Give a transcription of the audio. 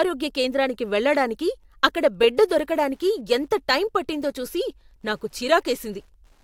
ఆరోగ్య కేంద్రానికి వెళ్లడానికి, అక్కడ బెడ్ దొరకడానికి ఎంత టైం పట్టిందో చూసి నాకు చిరాకేసింది.